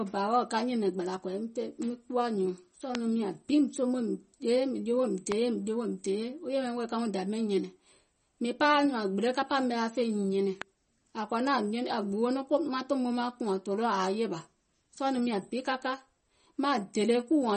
paawȧ nyùùŋ ȧŋ gbile kapȧ mɛ̀ aŋ fèiŋ nyɛ̀nɛ̀ŋ, ȧ kɔ̀ȧ nɔŋ ȧŋ gbuwo nɔŋ maŋ tòmo mȧŋ kùȧŋ tòloò ȧuŋ yèwȧ, sɔɔ̀ nɔŋ miȧŋ bi ka ka, maŋ dèlè kùù